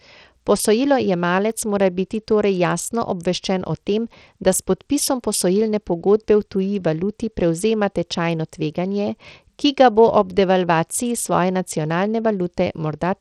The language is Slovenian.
Posojilojemalec mora biti torej jasno obveščen o tem, da s podpisom posojilne pogodbe v tuji valuti prevzema tečajno tveganje, ki ga bo ob devalvaciji svoje nacionalne valute morda